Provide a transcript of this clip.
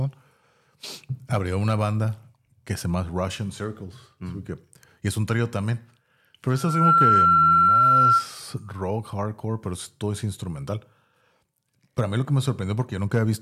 abrió una banda que se llama Russian Circles. y es un trío también. Pero eso es algo que más rock, hardcore, pero todo es instrumental. Para mí lo que me sorprendió porque yo nunca había visto